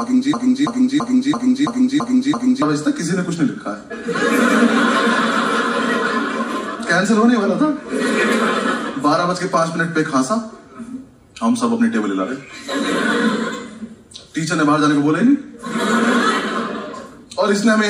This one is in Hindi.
बजे तक किसी ने कुछ नहीं लिखा है कैंसिल होने वाला था बारह बज के पांच मिनट पे खासा हम सब अपनी टेबल हिला गए टीचर ने बाहर जाने को बोले नहीं और इसने हमें ये